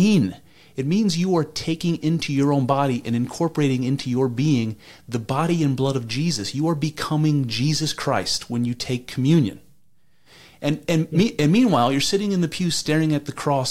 mean? It means you are taking into your own body and incorporating into your being the body and blood of Jesus. You are becoming Jesus Christ when you take communion. And and me, and meanwhile, you're sitting in the pew staring at the cross,